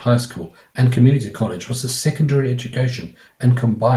High School and Community College was a secondary education and combined